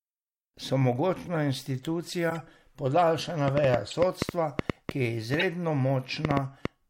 So mogočna institucija, podaljšana veja sodstva, ki je izredno močna